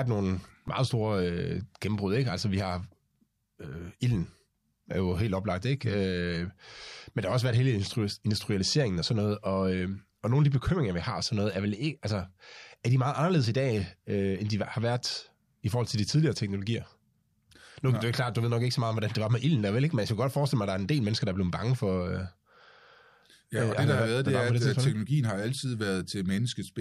nogle meget store øh, gennembrud, ikke? Altså, vi har øh, ilden er jo helt oplagt, ikke? Øh, men der har også været hele industrialiseringen og sådan noget, og, øh, og nogle af de bekymringer, vi har, sådan noget, er vel ikke, altså, er de meget anderledes i dag, øh, end de har været i forhold til de tidligere teknologier? Nu, ja. det er klart, du ved nok ikke så meget om, hvordan det var med ilden der, vel ikke? Men jeg kan godt forestille mig, at der er en del mennesker, der er blevet bange for, øh, Ja, øh, og det der altså, har været, det er, at øh, teknologien har altid været til menneskets